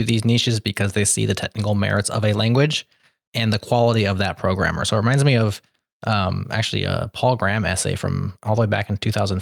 these niches because they see the technical merits of a language and the quality of that programmer. So it reminds me of um, actually a Paul Graham essay from all the way back in 2004.